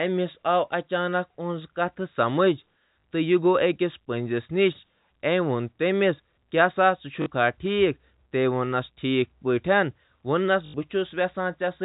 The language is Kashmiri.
یُس جانورن ہٕنٛز زبان سمجھنس قٲبل اوس، تٔمۍ وچھ اکھ پٔنٛزۍ پٔنٛزۍ پرٛژھ۔ کیٛاہ ژٕ ہٮ۪کہٕ مےٚ